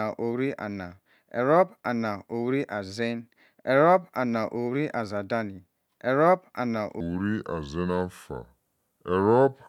owit anna erop anna owit asin erop anna owit assadani erop anna owit nzam nffa erop